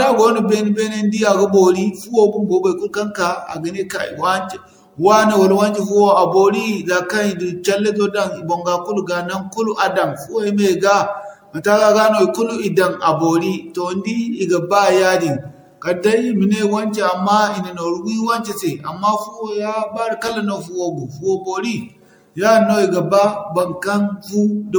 da goono beene-beene ni di a ga boori. Fuwo bumbo baikulu kaŋ ka, a ga ne waane wala wance fuwo a boori, za kaŋ i du callaizo daŋ boŋga kulu ga naŋ kulu a daŋ fuway mey ga, da taga ga no ikulu i daŋ a boori toh ni di, i ga ba yaadin. Kala day i ma ne wance amma i na nooru wi wance se amma fuwo ya, barikalla no fuwo go, fuwo boori yaadin no i ga ba baŋkaŋ fu da